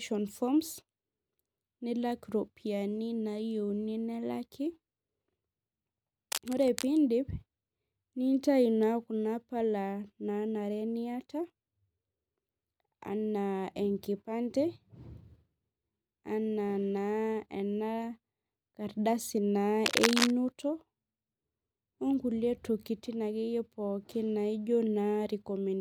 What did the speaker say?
forms nilak iropiyiani nelaki ore pindip nintau naa kuna pala nanare niata ana enkipande anaa naa ena kardasi na einoto onkulie tokitin pookin naijo na